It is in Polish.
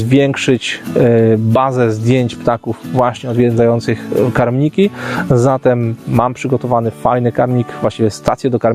zwiększyć e, bazę zdjęć ptaków właśnie odwiedzających karmniki. Zatem mam przygotowany fajny karmnik, właściwie stację do